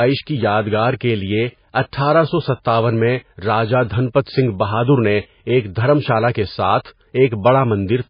کی یادگار کے لیے ۱۸۵۷ میں راجہ دھنپت سنگھ بہادر نے ایک دھرم شالہ کے ساتھ ایک بڑا مندر